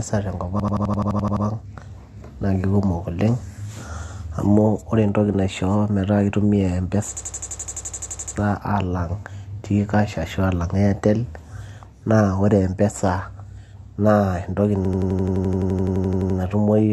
mpesa tenkop ang' naa kikumok oleng' amu ore entoki naisho metaa ki tumia mpesa alang' t-kash ashu alang airtel naa ore mpesa naa entoki natumoyu